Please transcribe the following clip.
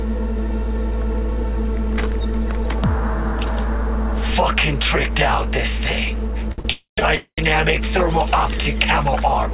Fucking tricked out this thing. Dynamic thermal optic camo armor.